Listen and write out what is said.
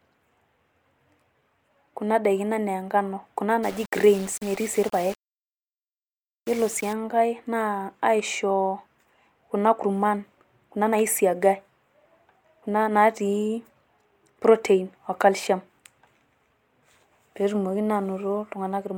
kuna daiki, enaa enkano kuna naji greens netii sii irpaek. Yiolo sii enkae naa aisho kuna kurman kuna naisigai kuna natii protein o calcium pee etumoki naa aanoto iltung`anak